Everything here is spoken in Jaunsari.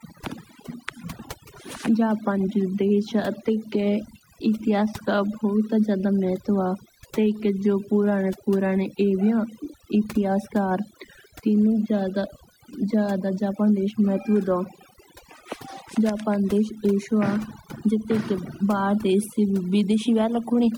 जापान जो देस होन तेयिके इतिहास का भूतै जादा महतुव होन तेयिके पुराने पुराने इतिहास कर तेनुक जादा जापान देस मेहतुव देओन। जापान देस ईएसआई होन भर देस दी विदेसी भी एले कुनी